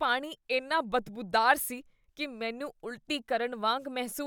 ਪਾਣੀ ਇੰਨਾ ਬਦਬੂਦਾਰ ਸੀ ਕੀ ਮੈਨੂੰ ਉਲਟੀ ਕਰਨ ਵਾਂਗ ਮਹਿਸੂਸ